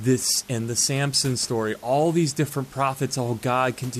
this and the Samson story, all these different prophets, how God continued